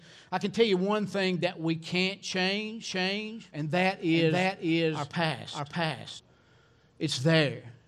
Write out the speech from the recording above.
I can tell you one thing that we can't change, and that is our past. It's there.